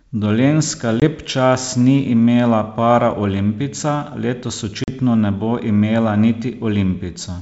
Dolenjska lep čas ni imela paraolimpijca, letos očitno ne bo imela niti olimpijca.